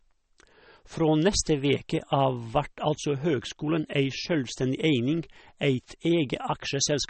Frå neste veke av vert altså høgskulen ei sjølvstendig eining, eit eige aksjeselskap